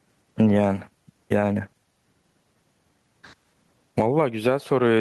Yani. Yani. Vallahi güzel soruydu.